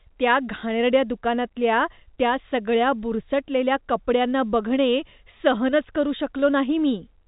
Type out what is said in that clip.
त्या घाणेरड्या दुकानातल्या त्या सगळ्या बुरसटलेल्या कपड्यांना बघणे सहनच करू शकलो नाही मी.